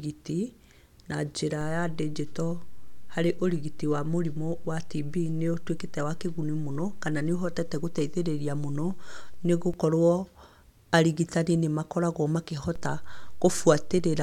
ũrigiti, na njĩra ya ndinjito harĩ ũrigiti wa mũrimũ wa TB nĩũtuĩkĩte wa kĩguni mũno, kana nĩũhotete gũteithĩrĩria mũno, nĩgũkorwo arigitani nĩmakoragwo makĩhota gũbuatĩrĩra